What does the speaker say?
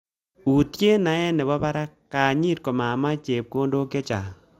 Utye naet nebo barak kanyit kokomach chepkondok chechang